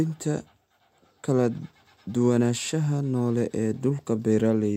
kala duwanaanshaha noole ee dhulka beeralayda.